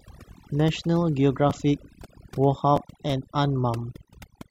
National Geographic Woh Hup and Anmum